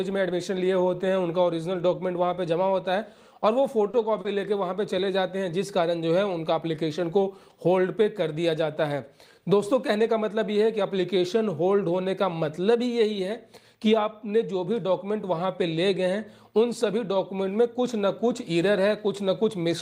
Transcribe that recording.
में एडमिशन लिए होते हैं उनका ओरिजिनल डॉक्यूमेंट वहाँ पे जमा होता है और वो फ़ोटो कॉपी लेके वहाँ पे चले जाते हैं जिस कारण जो है उनका अप्लीकेशन को होल्ड पे कर दिया जाता है दोस्तों कहने का मतलब ये है कि अप्लीकेशन होल्ड होने का मतलब ही यही है कि आपने जो भी डॉक्यूमेंट वहाँ पे ले गए हैं उन सभी डॉक्यूमेंट में कुछ ना कुछ इरर है कुछ ना कुछ